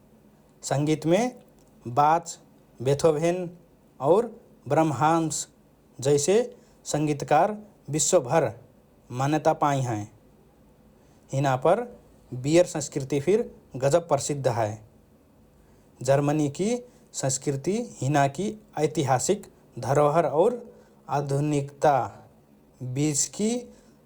। संगीतमे Bach, Beethoven, और Brahms जैसे संगीतकार विश्वभर मान्यता पाइँ हएँ । हिनापर बियर संस्कृति फिर गजब प्रसिद्ध हए । जर्मनीकि संस्कृति हिनाकि ऐतिहासिक धरोहर और आधुनिकता बीचकि